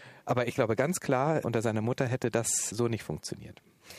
Aber ich glaube ganz klar, unter seiner Mutter hätte das so nicht funktioniert.